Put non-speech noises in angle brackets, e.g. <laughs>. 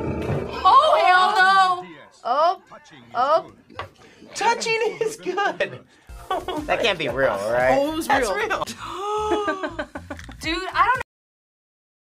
Oh hell no! Oh, oh. Touching is good. Oh that can't be real, <laughs> right? Oh, it was That's real. real. <laughs> Dude, I don't